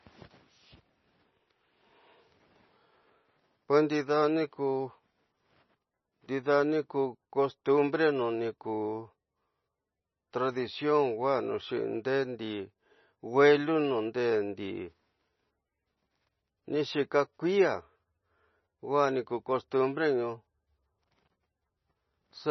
pues ndida niku, ndidaniku kost bre no niku tradicion nuanu xin nde ndi welunu no nde ndi nixika kula ua ni ko kost bre nu